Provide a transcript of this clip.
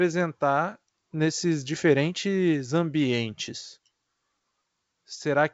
apresentar nesses diferentes ambientes. Será